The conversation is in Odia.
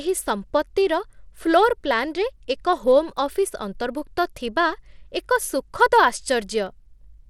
ଏହି ସମ୍ପତ୍ତିର ଫ୍ଲୋର୍ ପ୍ଲାନ୍‌ରେ ଏକ ହୋମ୍ ଅଫିସ୍ ଅନ୍ତର୍ଭୁକ୍ତ ଥିବା ଏକ ସୁଖଦ ଆଶ୍ଚର୍ଯ୍ୟ।